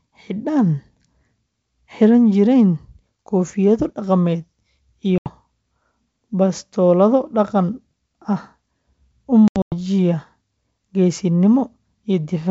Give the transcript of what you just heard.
xidhan jireen koofiyado dhaqameed iyo bastoolado dhaqan ahaan u muujinaya geesinimo iyo